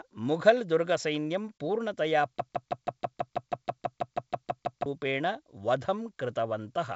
मुघलदुर्गसैन्यं पूर्णतया दण्डरूपेण वधं कृतवन्तः।